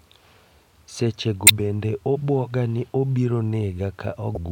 Sechego bende obuoga ni obiro nega ka